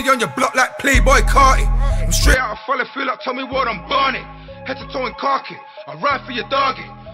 on your block like Playboy Carti. I'm straight out of follow, feel like me what I'm burning. Head to toe in khaki, I ride for your doggy. I've